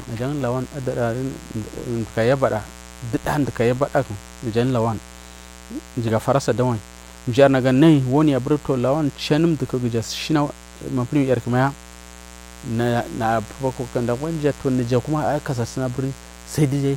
jangu lawan nduku yabada nduku yabadku lawan mji ga fari asi adawai naga ga nada worni aburi lawan chanu mduku kuja ashina manaku yarku maya naya pukakada naja kuma akansachuni aburi